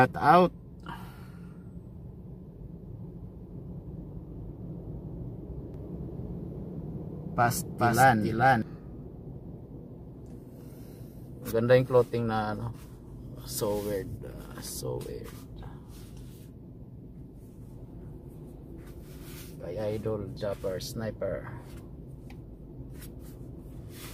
out. Pastilan. Ganda yung clothing na ano. So weird. Uh, so weird. Kay Idol, Jumper, Sniper.